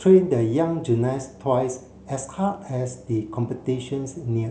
trained the young gymnast twice as hard as the competitions neared